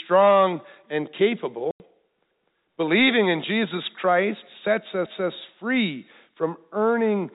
strong and capable Believing in Jesus Christ sets us free from earning